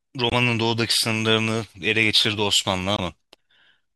Roma'nın doğudaki sınırlarını ele geçirdi Osmanlı ama